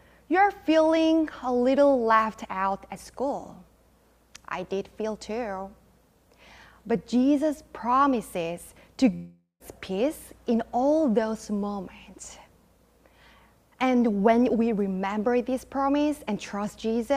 you're feeling a little left out at school. I did feel too. But Jesus promises to us peace in all those moments. And when we remember this promise and trust